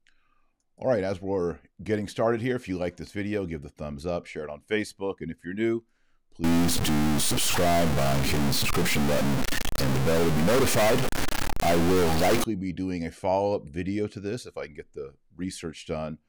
All right, as we're getting started here, if you like this video, give the thumbs up, share it on Facebook, and if you're new, please do subscribe by hitting the subscription button and the bell to be notified. I will likely be doing a follow-up video to this if I can get the research done